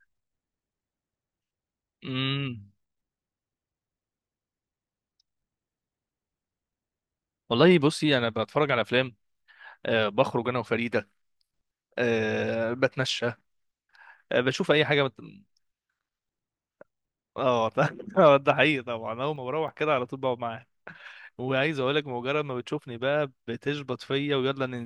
امم والله بصي انا بتفرج على افلام أه بخرج انا وفريده أه بتمشى أه بشوف اي حاجه بت... اه آه، ده حقيقي طبعا اول ما بروح كده على طول بقعد معاها وعايز اقول لك مجرد ما بتشوفني بقى بتشبط فيا ويلا ننزل